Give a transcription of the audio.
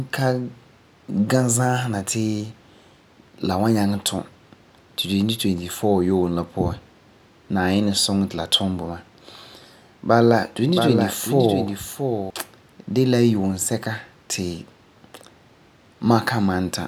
ka ga zaasena ti la wan nyaŋɛ tum, ti 2024 yuunɛ la puan Naayinɛ suŋɛ ti la tum bo ma. Bala la 2024 de la yuunsɛka ti ma kan man tam.